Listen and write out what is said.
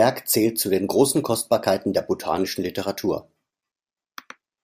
Werk zählt zu den großen Kostbarkeiten der botanischen Literatur.